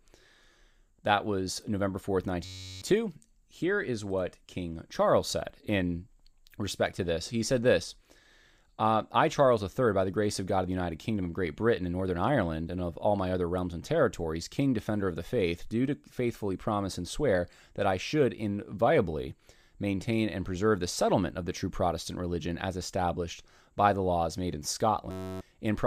That was November 4th, 1952. Here is what King Charles said in respect to this. He said this. Uh, I, Charles III, by the grace of God of the United Kingdom of Great Britain and Northern Ireland, and of all my other realms and territories, King Defender of the Faith, do to faithfully promise and swear that I should inviolably maintain and preserve the settlement of the true Protestant religion as established by the laws made in Scotland, in